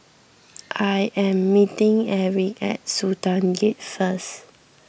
I am meeting Eric at Sultan Gate first